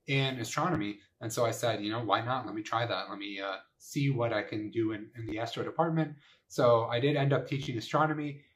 in astronomy. And so I said, you know, why not? Let me try that. Let me uh, see what I can do in, in the astro department. So I did end up teaching astronomy